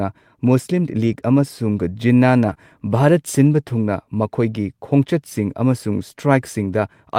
ꯃꯨꯁꯂꯤꯝ ꯂꯤꯒ ꯑꯃꯁꯨꯡ ꯖꯤꯟꯅꯥꯅ ꯚꯥꯔꯠ ꯁꯤꯟꯕ ꯊꯨꯡꯅ ꯃꯈꯣꯏꯒꯤ ꯈꯣꯡꯆꯠꯁꯤꯡ ꯑꯃꯁꯨꯡ ꯁ꯭ꯇꯔꯥꯏꯛꯁꯤꯡꯗ